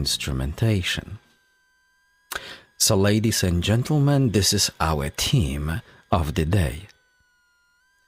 instrumentation. So, ladies and gentlemen, this is our team of the day.